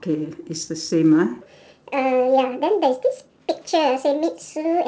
okay it's the same ah uh ya then there's this picture ah say meet Sue